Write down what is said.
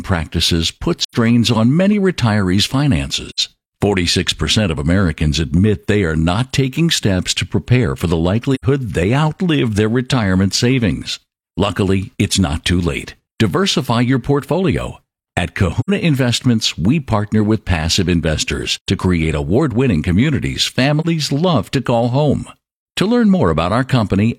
practices put strains on many retirees' finances. 46% of Americans admit they are not taking steps to prepare for the likelihood they outlive their retirement savings. Luckily, it's not too late. Diversify your portfolio. At Kahuna Investments, we partner with passive investors to create award winning communities families love to call home. To learn more about our company